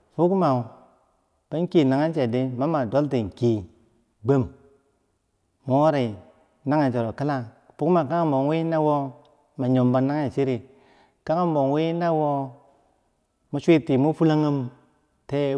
fukma ban kiyeh nagercher di mamadolti kiyeh gwam, wori nagen chero kila fukma kagembo wi na woh min yom bo nager chireh, kagumbo wi no mun suiti mun fulagum tei